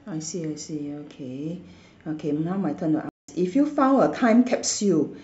I see I see okay okay now my turn to ask if you found a time capsule